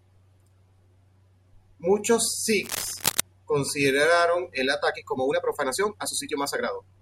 Muchos sijs consideraron el ataque como una profanación a su sitio más sagrado.